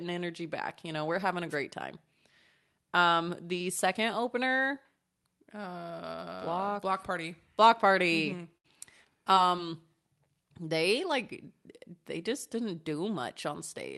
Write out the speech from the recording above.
energy back. You know, we're having a great time. Um, the second opener, uh, block Bloc Party, Bloc Party. Mm-hmm. Um, they like they just didn't do much on stage.